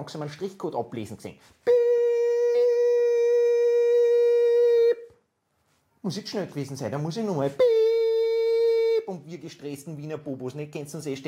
langsam einen Strichcode ablesen gesehen. Piep. Muss ich schnell gewesen sein, da muss ich nochmal. Piep und wir gestressten Wiener Bobos, nicht kennst uns eh,